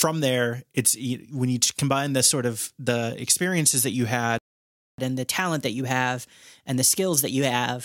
From there, it's when you combine the sort of the experiences that you had and the talent that you have and the skills that you have,